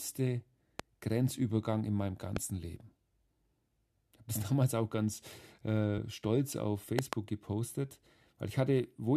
Grenzübergang in meinem ganzen Leben. habe das damals auch ganz äh, stolz auf Facebook gepostet, weil ich hatte, wo